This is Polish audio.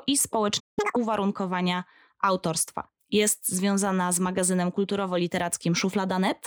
i społecznego uwarunkowania autorstwa. Jest związana z magazynem kulturowo-literackim Szufladanet,